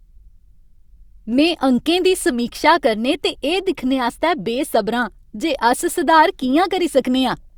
में अंकें दी समीक्षा करने ते एह् दिक्खने आस्तै बेसबरा आं जे अस सुधार कि'यां करी सकने आं।